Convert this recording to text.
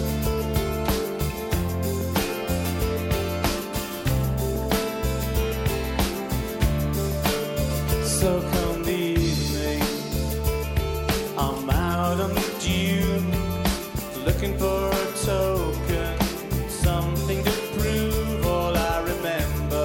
So come the evening, I'm out on the dune, looking for a toad.